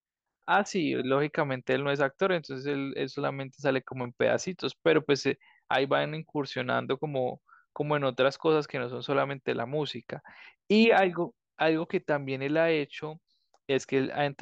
Ah, sí, lógicamente él no es actor, entonces él, él solamente sale como en pedacitos, pero pues eh, ahí van incursionando como, como en otras cosas que no son solamente la música. Y algo, algo que también él ha hecho es que él ha